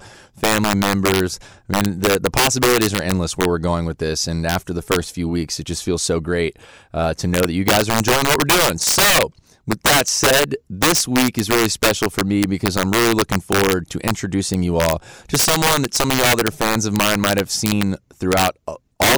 family members. I mean, the, the possibilities are endless where we're going with this. And after the first few weeks, it just feels so great uh, to know that you guys are enjoying what we're doing. So, with that said, this week is really special for me because I'm really looking forward to introducing you all to someone that some of y'all that are fans of mine might have seen throughout all